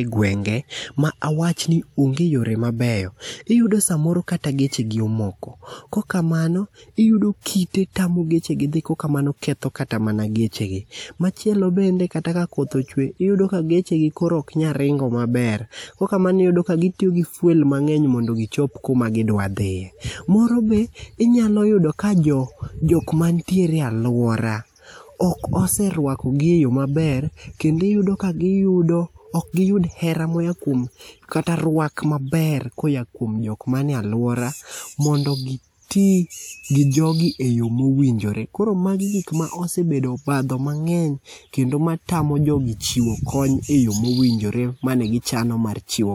e gwenge ma awach ni onge yore mabeyo, iyudo samoro kata gechegi omoko, kokamano, iyudo kite tamo gechegi dhi kokamano ketho kata mana gechegi. Machielo bende kata ka koth ochwe, iyudo ka gechegi koro ok nya ringo maber, kokamano iyudo ka gitiyo gi fuel mang'eny mondo gichop kuma gidwa dhiye. Moro be inya yudo ka jok mantiere e alwora ok oserwakogi e yo maber kendo iyudo ka ok giyud heraa moya kuom, kata rwak maber koya kuom jok manie alwora mondo giti gi jogi e yo mowinjore. Koro magi gik ma osebedo obadho mang'eny ,kendo matamo jogi chiwo kony e yo mowinjore mane gichano mar chiwo